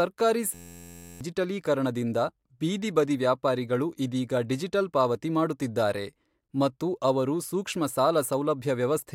ಸರ್ಕಾರಿ ಡಿಜಟಲೀಕರಣದಿಂದ ಬೀದಿ ಬದಿ ವ್ಯಾಪಾರಿಗಳು ಇದೀಗ ಡಿಜಿಟಲ್ ಪಾವತಿ ಮಾಡುತ್ತಿದ್ದಾರೆ ಮತ್ತು ಅವರು ಸೂಕ್ಷ್ಮ ಸಾಲ ಸೌಲಭ್ಯ ವ್ಯವಸ್ಥೆಯನ್ನು